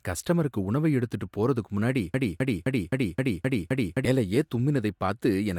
கஸ்டமருக்கு உணவை எடுத்துட்டு போறதுக்கு முன்னாடி மேலேயே தும்மினதைப் பாத்து